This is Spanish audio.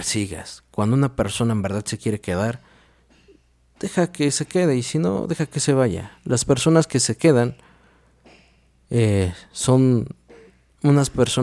persigas. Cuando una persona en verdad se quiere quedar, deja que se quede y si no, deja que se vaya. Las personas que se quedan eh, son unas personas